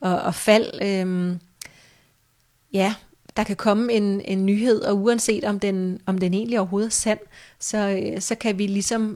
og, og fald. Øh, ja, der kan komme en, en nyhed, og uanset om den, om den egentlig overhovedet er sand, så, øh, så kan vi ligesom